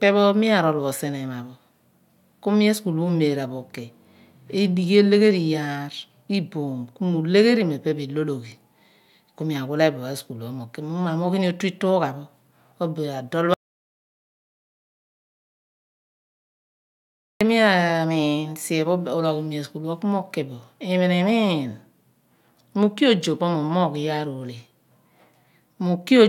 pho mi aroh bo sien ehnma pho ku nu askul pho mi yu mera bo uki ulighi elegheri iyaar iboom ku mu akegheri mo epe pho elocoghi ku mu awūe bo oyu aski l pho mi uki mughumo mi wghi m otu htuughon pho ka bo adol min amin sien ulogh bo ismon uskul pho ku mi uki bo iminimin, mi u/ki ozo pho mi unongh iyaar